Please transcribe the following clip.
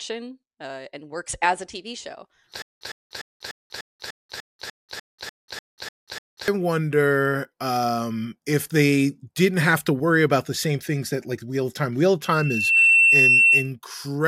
attention uh, and works as a tv show wonder um, if they didn't have to worry about the same things that like Wheel of Time. Wheel of Time is an incredibly